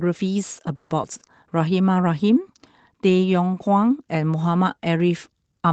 biographies about Rahimah Rahim Tay Yong Kwang and Muhammad Ariff